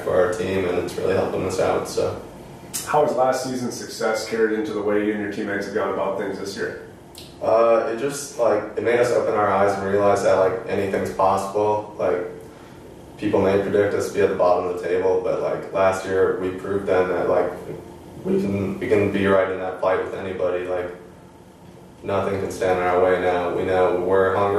for our team, and it's really helping us out. So, how has last season's success carried into the way you and your teammates have gone about things this year? Uh, it just like it made us open our eyes and realize that like anything's possible. Like people may predict us to be at the bottom of the table, but like last year we proved them that like we can we can be right in that fight with anybody. Like nothing can stand in our way now. We know we're hungry